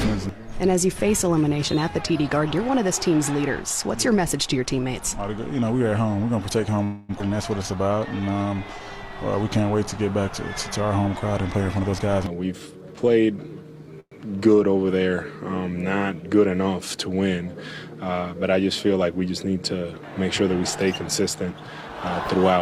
offense. And as you face elimination at the TD Garden, you're one of this team's leaders. What's your message to your teammates? You know, we're at home. We're going to protect home and that's what it's about. And um, we can't wait to get back to, to, to, our home crowd and play in front of those guys. We've played good over there, um, not good enough to win. Uh, but I just feel like we just need to make sure that we stay consistent uh, throughout.